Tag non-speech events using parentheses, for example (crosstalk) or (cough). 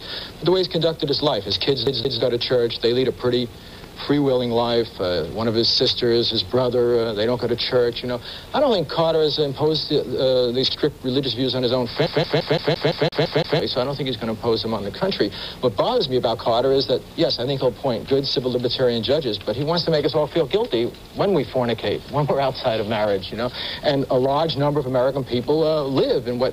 but the way he's conducted his life. His kids go to church. They lead a pretty freewheeling life. Uh, one of his sisters, his brother, uh, they don't go to church, you know. I don't think Carter has imposed the, uh, these strict religious views on his own family, so I don't think he's going to impose them on the country. What bothers me about Carter is that, yes, I think he'll appoint good civil libertarian judges, but he wants to make us all feel guilty when we fornicate, (laughs) when we're outside of marriage, you know. And a large number of American people uh, live in what